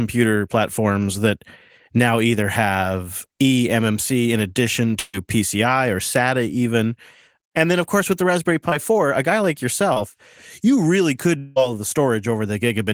computer platforms that now either have eMMC in addition to PCI or SATA even. And then, of course, with the Raspberry Pi 4, a guy like yourself, you really could all of the storage over the gigabit